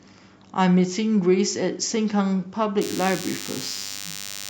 I'm meeting Rance at Sengkang Public Library first